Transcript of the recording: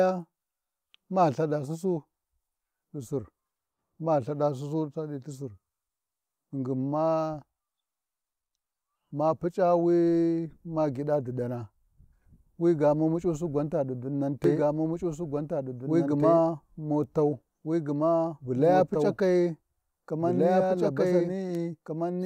ma Lthaɗa Sussuɗi Sir, ma Lthaɗa Sussu Lthaɗi ti Sir, ghinghin ma puc’a wi ma gyiɗa diɗana, wi ga mu muc’usi gwan ta ɗi dinnan te, wi gma mu tau, bu laya puc’a kui kamar niya albasani’i